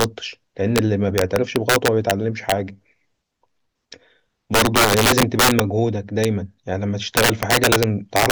غلطتش لان اللي ما بيعترفش بغلطه ما بيتعلمش حاجة برضه يعني لازم تبين مجهودك دايما يعني لما تشتغل في حاجة لازم تعرف